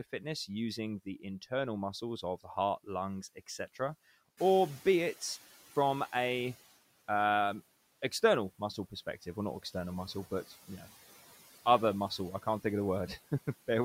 fitness using the internal muscles of the heart, lungs, etc., or be it from a um, external muscle perspective, well, not external muscle, but you know, other muscle. I can't think of the word. Bear